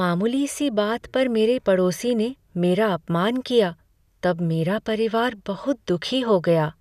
मामूली सी बात पर मेरे पड़ोसी ने मेरा अपमान किया तब मेरा परिवार बहुत दुखी हो गया।